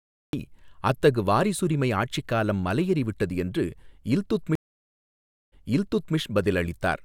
படி, அத்தகு வாரிசுரிமை ஆட்சிக் காலம் மலையேறிவிட்டது என்று இல்துத்மிஷ் பதிலளித்தார்.